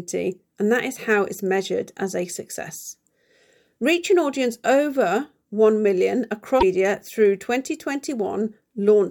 community, and that is how it's measured as a success. Reach an audience over 1 million across media through 2021 launch